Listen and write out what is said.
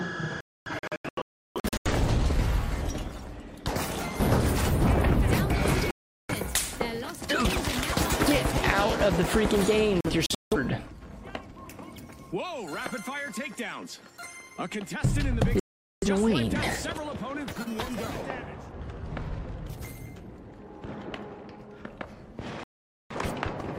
fucking game with your sword. Whoa, rapid fire takedowns. A contestant in the big annoying. several opponents in one go.